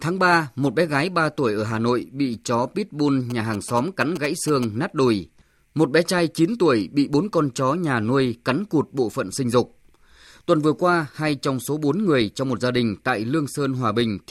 Tháng 3, một bé gái 3 tuổi ở Hà Nội bị chó pitbull nhà hàng xóm cắn gãy xương nát đùi. Một bé trai 9 tuổi bị bốn con chó nhà nuôi cắn cụt bộ phận sinh dục. Tuần vừa qua, hai trong số bốn người trong một gia đình tại Lương Sơn, Hòa Bình